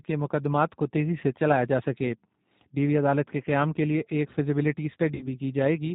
تاکہ مقدمات کو تیزی سے چلایا جا سکے ڈی وی عدالت کے قیام کے لیے ایک فیزیبلٹی اسٹڈی بھی کی جائے گی